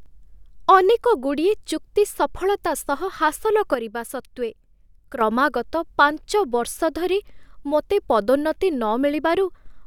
ଅନେକ ଗୁଡ଼ିଏ ଚୁକ୍ତି ସଫଳତା ସହ ହାସଲ କରିବା ସତ୍ତ୍ୱେ, କ୍ରମାଗତ ପାଞ୍ଚ ବର୍ଷ ଧରି ମୋତେ ପଦୋନ୍ନତି ନମିଳିବାରୁ,